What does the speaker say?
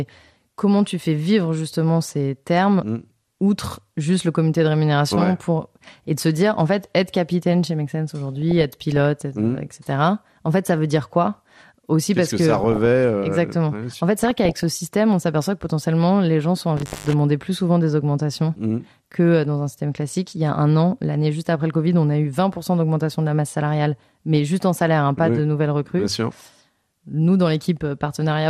comment tu fais vivre justement ces termes outre juste le comité de rémunération pour et de se dire en fait être capitaine chez Make Sense aujourd'hui, être pilote, mhm. etc. En fait, ça veut dire quoi aussi parce que, ça revêt. Euh, Exactement. en fait, c'est vrai qu'avec ce système, on s'aperçoit que potentiellement les gens sont invités demander plus souvent des augmentations mhm. que euh, dans un système classique. Il y a un an, l'année juste après le Covid, on a eu 20% d'augmentation de la masse salariale, mais juste en salaire, hein, pas de nouvelles recrues. Bien sûr. Nous, dans l'équipe euh, partenariat